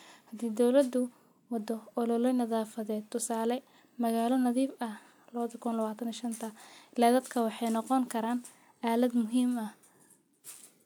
hadi dowlada wadao olala nadhafaded, tusale magala nadhif ah labadha kun iyo labitinka iyo shanta ledadka waxay noqoni karan alad muhim ah